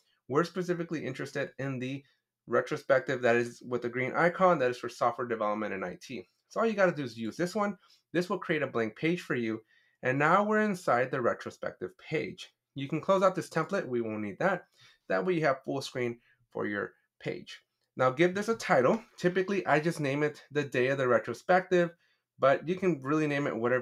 We're specifically interested in the retrospective that is with the green icon that is for software development and IT. So all you gotta do is use this one. This will create a blank page for you. And now we're inside the retrospective page. You can close out this template. We won't need that. That way you have full screen for your page. Now give this a title. Typically, I just name it the day of the retrospective, but you can really name it whatever